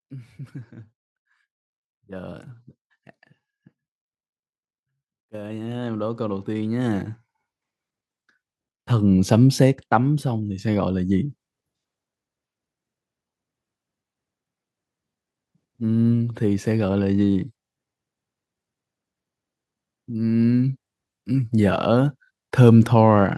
Giờ, ok nhá, em đố câu đầu tiên nhá. Thần sấm sét tắm xong thì sẽ gọi là gì? Ừm, thì sẽ gọi là gì? Ừm, ừm, dở, thơm tho.